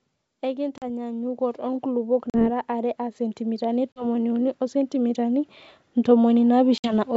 Enkitanyaanyukot oo nkulupuok naara are aa sentimitani tomoniuni o sentimitani ntomoni naapishana